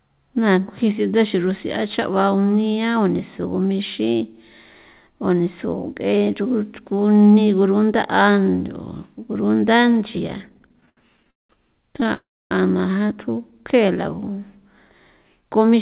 Na kjui sendaxu rusen a chaguau nia o nesu ng ixin o nisu ng'e nchugu chuku nigurunda'a gurundan nchia tha'a na ja tju ke lagu